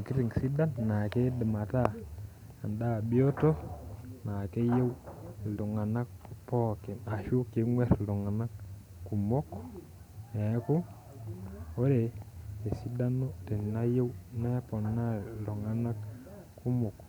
intokitin sidain naa keidim ataa endaa bioto naa keyou iltung'anak pookin, anaa keng'war iltung'ana kumok. Neaku ore esidano tenayiou naponaa iltung'anak kumok